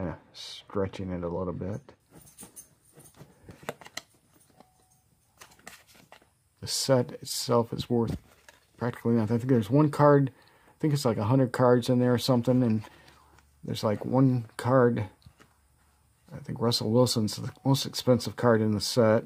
of stretching it a little bit. The set itself is worth practically nothing. I think there's one card, I think it's like 100 cards in there or something, and there's like one card, I think Russell Wilson's the most expensive card in the set,